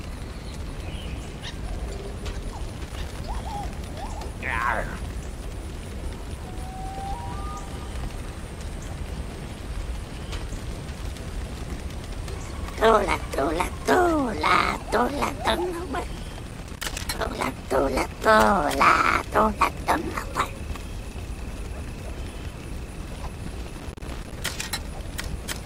lato, lato, lato, lato, lato, lato, lato, lato, lato,